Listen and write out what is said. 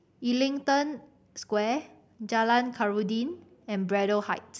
Ellington Square Jalan Khairuddin and Braddell Heights